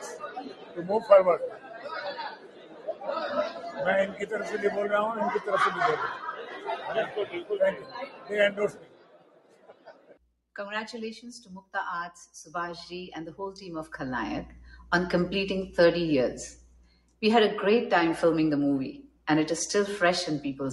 To move forward मैं इनकी तरफ से भी बोल रहा हूँ इनकी तरफ से भी बोल रहा हूँ बिल्कुल बिल्कुल they endorse me Congratulations to Mukta Arts, Subhash ji and the whole team of Khalnayak. on completing 30 years. We had a great time filming the movie, and it is still fresh in people's